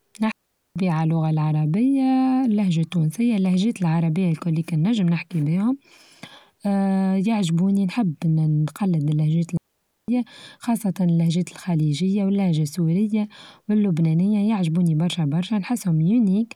نحكي بالطبيعة اللغة العربية اللهجة التونسية اللهچات العربية الكليك النچم نحكي بيهم، آآ يعجبوني نحب نقلد اللهچات العربية خاصة اللهچات الخليچية واللهچة السورية واللبنانية يعجبوني برشا برشا نحسهم يونيك